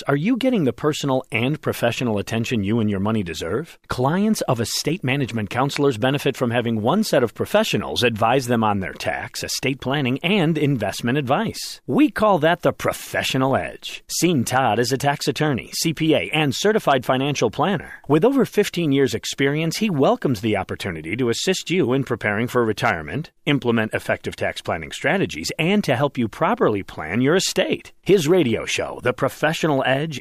are you getting the personal and professional attention you and your money deserve? Clients of estate management counselors benefit from having one set of professionals advise them on their tax, estate planning, and investment advice. We call that the professional edge. Sean Todd is a tax attorney, CPA, and certified financial planner. With over 15 years' experience, he welcomes the opportunity to assist you in preparing for retirement, implement effective tax planning strategies, and to help you properly plan your estate. His radio show, The Professional Edge,